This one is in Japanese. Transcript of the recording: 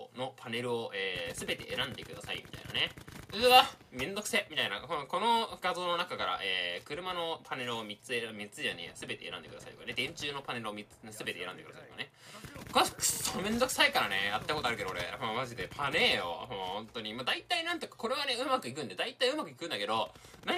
のパネルを、えー、すべて選んでください、みたいなね。うわめんどくせみたいな、この画像の中から、えー、車のパネルを3つ、3つじゃねえや、すべて選んでくださいとかね、電柱のパネルを3つ、すべて選んでくださいとかね。これ、くそめんどくさいからね、やったことあるけど俺、まあ、マジで、パネーよ、ほん本当に。まあ、大体なんとか、これはね、うまくいくんで、大体うまくいくんだけど、何